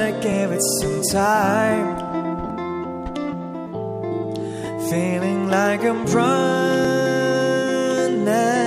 give it some time, feeling like I'm running.